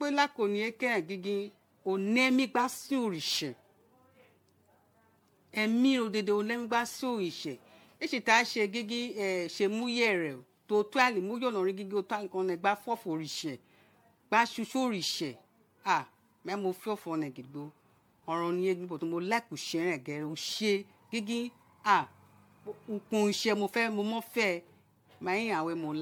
like oniye were gingin o ne mi gba sen oritse emi ro dede owun o gba sen oritse é sé a sé gingin gba usé mu yẹrẹ tó tó ale mo jolọ ri gingin o nẹ ka fo gba sé usẹ oritse mo gin mo fe ofo o ne gidigbo ọrọnrọn oni yé but mi like use égbe eren then usé gingin à ukun oritse mofe owun mó mọ fe ma ighaan wé mo